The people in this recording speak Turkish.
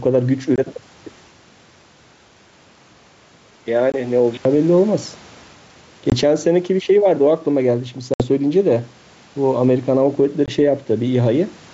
kadar güç üret yani ne olacağı belli olmaz. Geçen seneki bir şey vardı o aklıma geldi şimdi sen söyleyince de bu Amerikan Hava Kuvvetleri şey yaptı bir İHA'yı